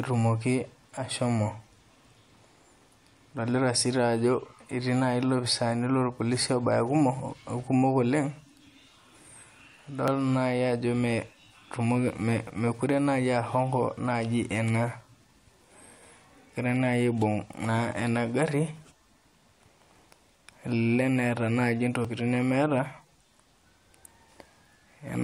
etumoki ashomo. Adolita sii taajo etii nai ilopisani lolpolisi obaya kumok, kumok oleng' idol nayi ajo metumoki mekure nayi aahongo naji ena, egirai nayi aibung' naa enagarri elelek neeta naji intokitin nemeeta